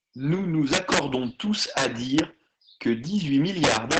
Nous nous accordons tous à dire que dix-huit milliards